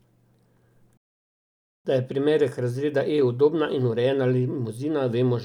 Da je primerek razreda E udobna in urejena limuzina, vemo